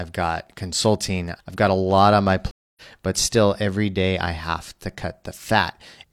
I've got consulting. I've got a lot on my plate, but still every day I have to cut the fat.